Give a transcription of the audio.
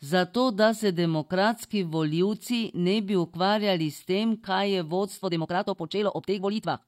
Zato da se demokratski volivci ne bi ukvarjali s tem, kaj je vodstvo demokratov počelo ob teh volitvah.